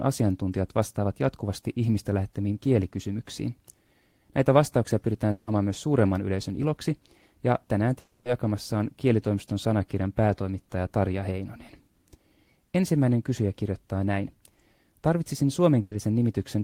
asiantuntijat vastaavat jatkuvasti ihmistä lähettämiin kielikysymyksiin. Näitä vastauksia pyritään saamaan myös suuremman yleisön iloksi, ja tänään jakamassa on kielitoimiston sanakirjan päätoimittaja Tarja Heinonen. Ensimmäinen kysyjä kirjoittaa näin. Tarvitsisin suomenkielisen nimityksen